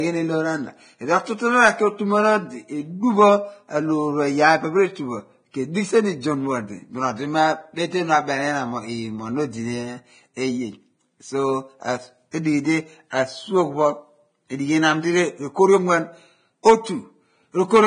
loor a na. Tu tu tu na ra/khi otuman odi bin eḏu iyaar pho epe pho me puur edigh izuhoon phoodi bin odi ma betenu a ḇeni nyina mo odi onneeyhe kuidighi ku a suugh pho edighi enaam di rokoriom